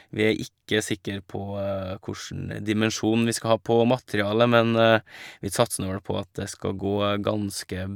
Vi er ikke sikker på kossjn dimensjon vi skal ha på materialet, men vi satser nå vel på at det skal gå ganske